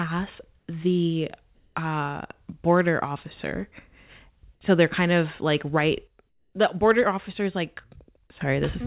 pass the uh border officer so they're kind of like right the border officer is like sorry this is